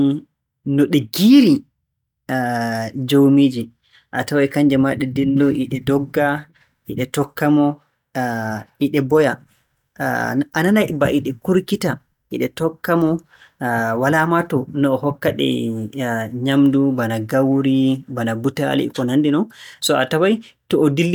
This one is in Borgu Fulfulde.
no ɗe ngi'iri jowmiije, a taway kannje maa ɗe ndilloway e ɗe ndogga e ɗe tokka-mo e ɗe mboya, a nanay bana e ɗe kurkita, e ɗe tokka-mo. Walaa bana to no o hokka-ɗe nyaamndu bana gawri, bana butaali e ko nanndi non. So a taway to o dilliri